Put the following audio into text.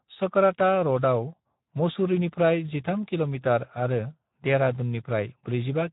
चकराता रडआव मसूरीनिफ्राय 13 किल'मितार आरो देहरादूननिफ्राय 45